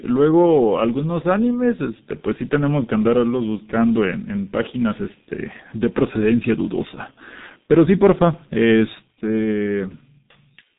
luego algunos animes, este, pues sí tenemos que andarlos buscando en, en páginas, este, de procedencia dudosa. Pero sí, porfa, este,